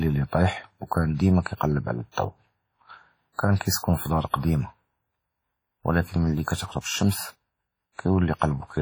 הַלַיְל יִטִיח וְקַאנ דִימָא קַא יִקַלְבּ עַל הַדַּוּ, קַאנ קִיְסְכֵּן פִדַאר קְדִימָה וּלַקִין מִנִין תְּעַרְבּ הַשַּמְשׁ קִיְווּלִי קַלְבּוּ